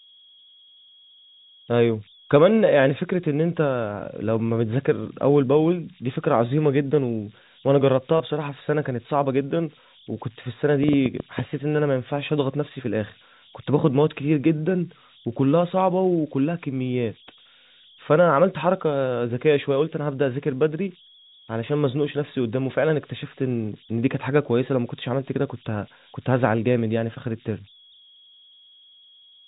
ايوه كمان يعني فكره ان انت لما بتذاكر اول باول دي فكره عظيمه جدا و... وانا جربتها بصراحه في سنه كانت صعبه جدا وكنت في السنه دي حسيت ان انا ما ينفعش اضغط نفسي في الاخر كنت باخد مواد كتير جدا وكلها صعبه وكلها كميات فانا عملت حركه ذكيه شويه قلت انا هبدا اذاكر بدري علشان ما ازنقش نفسي قدامه فعلا اكتشفت ان ان دي كانت حاجه كويسه لو ما كنتش عملت كده كنت ه... كنت هزعل جامد يعني في اخر الترم